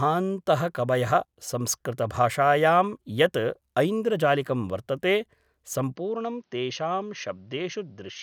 महान्तः कवयः संस्कृतभाषायां यत् ऐन्द्रजालिकं वर्तते सम्पूर्णं तेषां शब्देषु दृश्यते